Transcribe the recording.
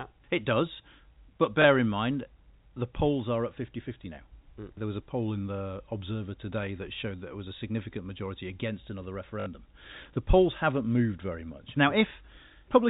that. It does, but bear in mind, the polls are at 50-50 now. Mm. There was a poll in the Observer today that showed that there was a significant majority against another referendum. The polls haven't moved very much. Now, if public